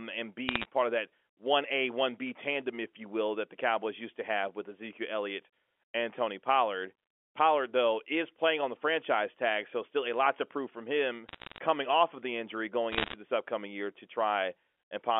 and be part of that one A, one B tandem, if you will, that the Cowboys used to have with Ezekiel Elliott and Tony Pollard. Pollard, though, is playing on the franchise tag, so still a lot to prove from him coming off of the injury going into this upcoming year to try and